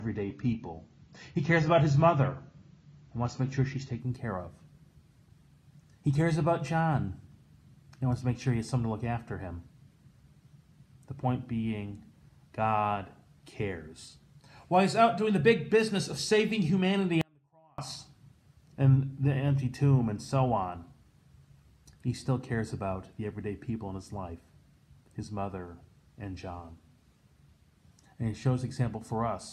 everyday people. He cares about his mother and wants to make sure she's taken care of. He cares about John and wants to make sure he has someone to look after him. The point being, God cares while he's out doing the big business of saving humanity cross and the empty tomb and so on, he still cares about the everyday people in his life, his mother and John. And he shows example for us.